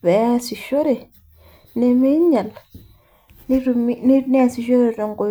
peasishore, niminyal neasishore tenkoitoi